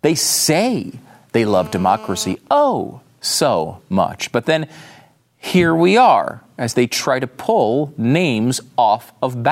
They say they love democracy oh so much. But then here we are as they try to pull names off of